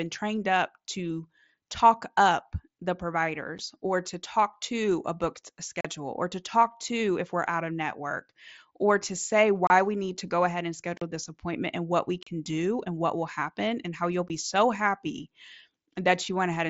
been trained up to talk up the providers or to talk to a booked schedule or to talk to if we're out of network or to say why we need to go ahead and schedule this appointment and what we can do and what will happen and how you'll be so happy that you went ahead